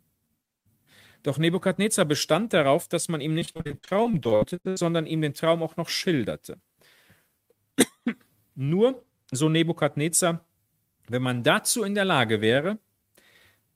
Doch Nebukadnezar bestand darauf, dass man ihm nicht nur den Traum deutete, sondern ihm den Traum auch noch schilderte. nur, so Nebukadnezar, wenn man dazu in der Lage wäre,